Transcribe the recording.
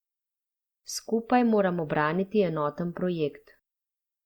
Skupaj moramo braniti enoten projekt.